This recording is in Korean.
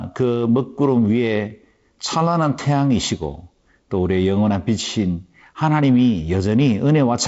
그 먹구름 위에 찬란한 태양이시고 또 우리의 영원한 빛인 하나님이 여전히 은혜와